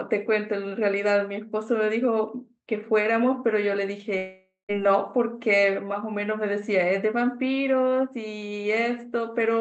te cuento, en realidad mi esposo me dijo que fuéramos, pero yo le dije no, porque más o menos me decía, es de vampiros y esto,